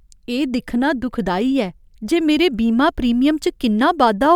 एह् दिक्खना दुखदाई ऐ जे मेरे बीमा प्रीमियम च किन्ना बाद्धा